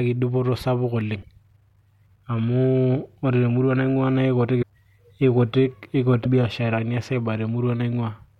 dupoto sapuk oleng amu ore temurua naing'ua naa ikutik ikutik imbiasharani e cyber temurua naing'ua.